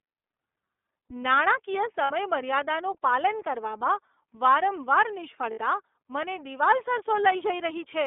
નાણાકીય સમયમર્યાદાનું પાલન કરવામાં વારંવાર નિષ્ફળતા મને દિવાલ સરસો લઈ જઈ રહી છે.